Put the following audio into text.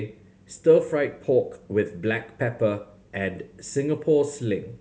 Stir Fried Pork With Black Pepper and Singapore Sling